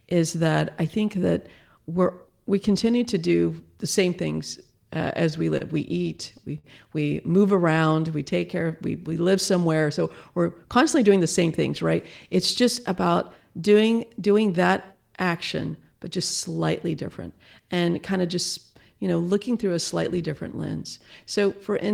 is that I think that we're we continue to do the same things uh, as we live. We eat, we we move around, we take care, we we live somewhere. So we're constantly doing the same things, right? It's just about doing doing that action, but just slightly different, and kind of just you know, looking through a slightly different lens. So, for